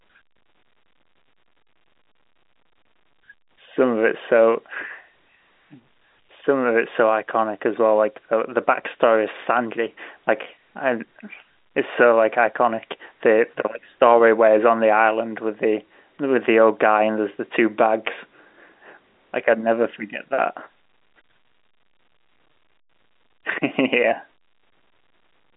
some of it's so. some of it's so iconic as well. Like the, the backstory of Sanji, like and it's so like iconic. The the like story where he's on the island with the with the old guy and there's the two bags. Like I'd never forget that. Yeah,